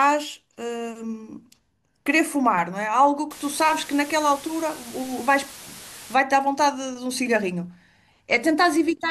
faz eh, querer fumar, não é? Algo que tu sabes que naquela altura o- vais, vai-te dar vontade de um cigarrinho. É tentar evitar